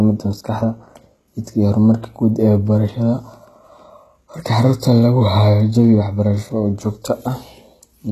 korriimada maskaxda, jidhka, iyo horumarka guud ee barashada. Markii carruurta lagu hayo jawi waxbarasho oo joogto ah